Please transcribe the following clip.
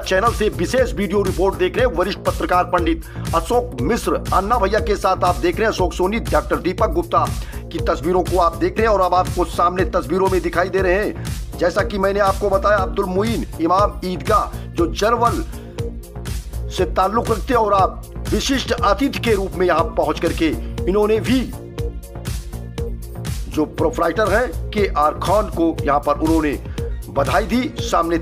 channel से विशेष video report देख रहे हैं वरिष्ठ पत्रकार पंडित अशोक मिश्र अन्ना भैया के साथ आप देख रहे हैं अशोक सोनी डॉक्टर दीपक गुप्ता की तस्वीरों को आप देख रहे हैं और अब आपको सामने तस्वीरों में दिखाई दे रहे हैं जैसा कि मैंने आपको बताया अब्दुल मुइन इमाम ईदगाह जो जरवल से ताल्लुक रखते और आप विशिष्ट अतिथि के रूप में यहां पहुंच करके इन्होंने भी जो प्रोप्राइटर हैं के आर खान को यहां पर उन्होंने बधाई दी सामने